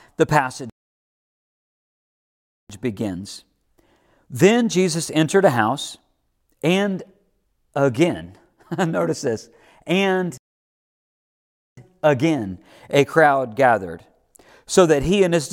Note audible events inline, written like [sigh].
the passage begins. Then Jesus entered a house, and again, [laughs] notice this, and again a crowd gathered, so that he and his